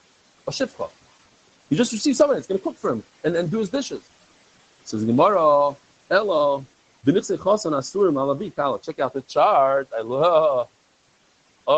a shifcha. He just received somebody that's going to cook for him and, and do his dishes. Says Gemara, Elo, benichse choson asurim alavi kala. Check out the chart. I love.